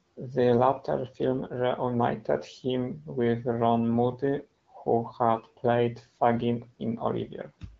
The latter film reunited him with Ron Moody, who had played Fagin in "Oliver!".